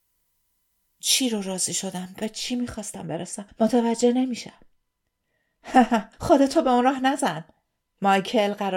چی رو راضی شدم؟ به چی میخواستم برسم؟ متوجه نمیشم. خودتو به اون راه نزن. مایکل قرار